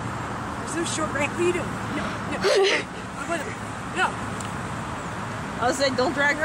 I'm so short right freedom. No, no, no. I like, don't drag her